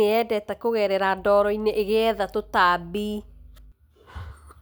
nĩ yendete kugerera ndoro-inĩ ĩgĩetha tũtambi.